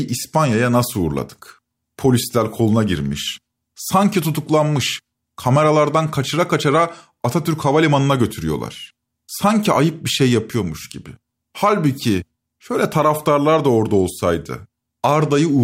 İspanya'ya nasıl uğurladık? Polisler koluna girmiş. Sanki tutuklanmış. Kameralardan kaçıra kaçara Atatürk Havalimanı'na götürüyorlar. Sanki ayıp bir şey yapıyormuş gibi. Halbuki Şöyle taraftarlar da orada olsaydı. Arda'yı